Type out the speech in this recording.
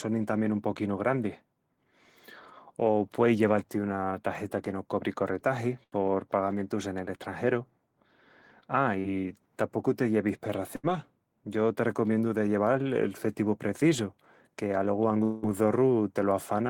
sonin tamién un poquinu grandis. O pueis lleval-ti una tageta que no cobri corretagis por pagamientus en el estrangeru. A, i tapocu te llevis perras de más, yo te recomiendu de lleval el fetivu precisu, que alogu angunu mu zorru te lo afana